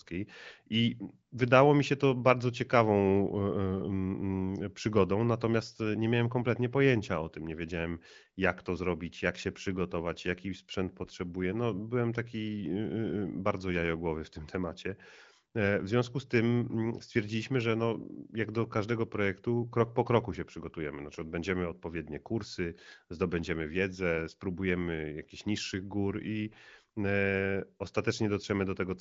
I wydało mi się to bardzo ciekawą e, e, przygodą, natomiast nie miałem kompletnie pojęcia o tym. Nie wiedziałem, jak to zrobić, jak się przygotować, jaki sprzęt potrzebuję. No, byłem taki bardzo jajogłowy w tym temacie. E, w związku z tym mm, stwierdziliśmy, że no, jak do każdego projektu krok po kroku się przygotujemy. Znaczy odbędziemy odpowiednie kursy, zdobędziemy wiedzę, spróbujemy jakichś niższych gór i e, ostatecznie dotrzemy do tego